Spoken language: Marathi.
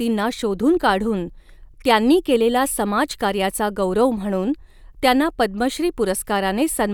व्यक्तींना शोधून काढून त्यांनी केलेल्या समाज कार्याचा गौरव म्हणून त्यांना पद्मश्री पुरस्काराने